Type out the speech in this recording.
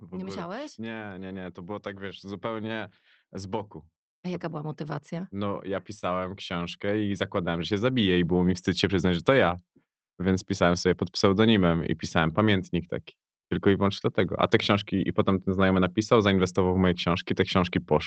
Nie myślałeś? Nie, nie, nie. To było tak, wiesz, zupełnie z boku. A jaka była motywacja? No, ja pisałem książkę i zakładałem, że się zabiję i było mi wstyd się przyznać, że to ja. Więc pisałem sobie pod pseudonimem i pisałem pamiętnik taki. Tylko i wyłącznie dlatego. A te książki, i potem ten znajomy napisał, zainwestował w moje książki, te książki poszły